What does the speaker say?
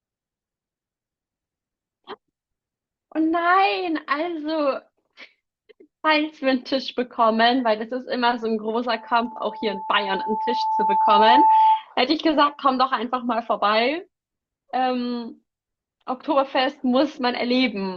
oh nein, also, falls wir einen Tisch bekommen, weil das ist immer so ein großer Kampf, auch hier in Bayern einen Tisch zu bekommen, hätte ich gesagt, komm doch einfach mal vorbei. Ähm, Oktoberfest muss man erleben.